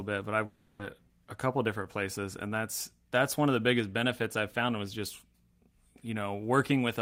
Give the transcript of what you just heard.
bit, but I've at a couple different places, and that's that's one of the biggest benefits I've found was just, you know, working with